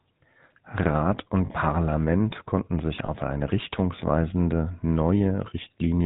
Rat und Parlament konnten sich auf eine richtungsweisende neue Richtlinie